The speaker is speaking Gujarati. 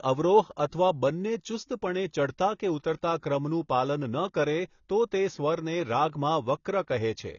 અવરોહ અથવા બંને ચુસ્તપણે ચઢતા કે ઉતરતા ક્રમનું પાલન ન કરે તો તે સ્વરને રાગમાં વક્ર કહે છે.